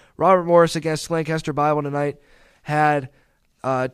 Robert Morris against Lancaster Bible tonight had uh,